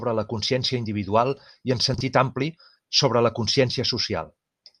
sobre la consciència individual i en sentit ampli, sobre la consciència social.